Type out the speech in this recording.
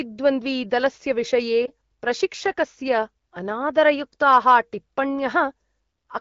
प्रतिद्वन्द्विदलस्य विषये प्रशिक्षकस्य अनादरयुक्ताः टिप्पण्यः